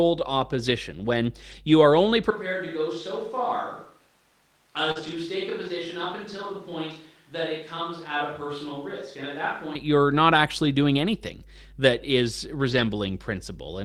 opposition when you are only prepared to go so far as to stake a position up until the point that it comes at a personal risk. And at that point, you're not actually doing anything that is resembling principle.